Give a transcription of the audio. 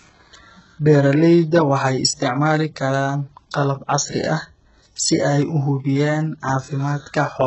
Beeralayda waxay isticmaali karaan qalab casri ah si ay u hubiyaan caafimaadka